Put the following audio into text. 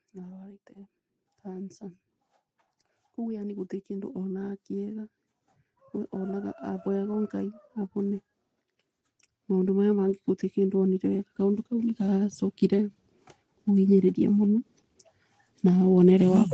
na arũarĩte cancer. Tuuge yaani gũtirĩ kĩndũ onaga kĩega, onaga aboyaga Ngai abone. Maũndũ maya mangĩ gũtirĩ kĩndũ onire. Kaũndũ kau nĩgacokire kũbinyĩrĩria mũno na wonere wakwa wa